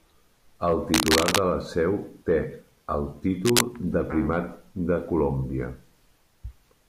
El titular de la seu té el títol de Primat de Colòmbia.